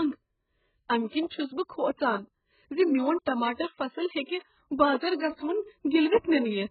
امہ كِنۍ چھُس بہٕ كھوژان زِ میون ٹماٹر فصل ہیٚکہ بازر گژھوُن گِلوِتھ نِنہٕ یِتھ۔